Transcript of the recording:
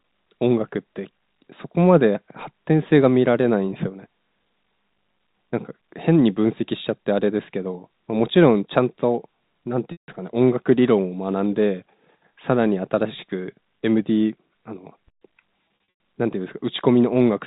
音楽って、そこまで発展性が見られないんですよね。なんか、変に分析しちゃってあれですけど、まあもちろんちゃんと、なんてすかね、音楽理論を学んで、さらに新しく MD、あの、なんていうんですか、打ち込みの音楽